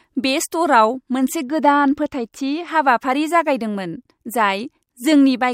बे स्ट'रआव मोनसे गोदान फोथायथि हाबाफारि जागायदोंमोन, जाय जोंनि